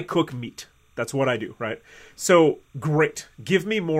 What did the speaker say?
cook meat. That's what I do, right? So great. Give me more